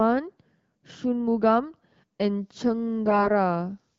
Shunmugam and Chengara